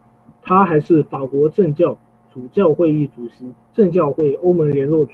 他还是法国正教主教会议主席、正教会欧盟联络